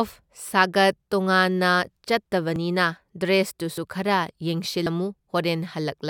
ꯁꯒꯠ ꯇꯣꯡꯉꯥꯟꯅ ꯆꯠꯇꯕꯅꯤꯅ ꯗ꯭ꯔꯦꯁꯇꯨꯁꯨ ꯈꯔ ꯌꯦꯡꯁꯤꯜꯂꯝꯃꯨ ꯍꯣꯔꯦꯟ ꯍꯜꯂꯛꯂꯒ꯫